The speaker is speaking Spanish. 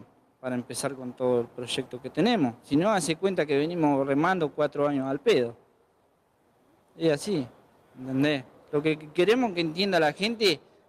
para empezar con todo el proyecto que tenemos. Si no, hace cuenta que venimos remando cuatro años al pedo. Es así, ¿entendés? Lo que queremos que entienda la gente